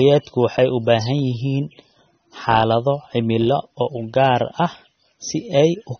xilliyeedku waxay u baahan yihiin xaalado cimilo oo gaar ah si ay u